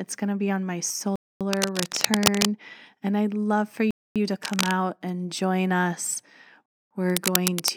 It's going to be on my solar return. And I'd love for you to come out and join us. We're going